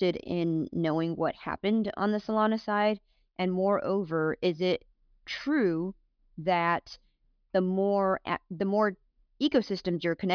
in knowing what happened on the Solana side. And moreover, is it true that the more the more ecosystems you're